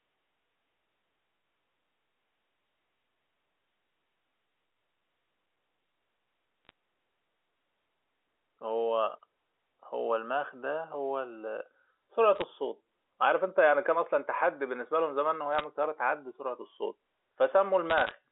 هو هو المخ ده هو ال- سرعة الصوت عارف انت يعني كان اصلا تحدي بالنسبة لهم زمان ان هو يعمل طيارة تعدي سرعة الصوت فسموا الماخ